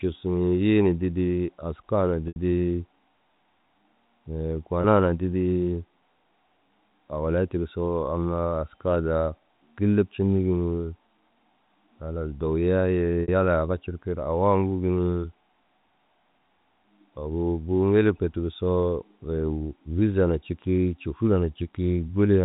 cussu ni yii na didii aska na didii gona na didii awalai tigisoo ammaa askaa daa gêlepcindigi ni. Halas dowiyaa ye yalaa aga curuku awa ûŋgugi ni agu bûu ŋili kege tigisoo wîza na cikii côfura na cikii guleya